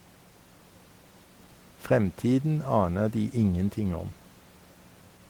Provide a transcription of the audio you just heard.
Fremtiden aner de ingenting om.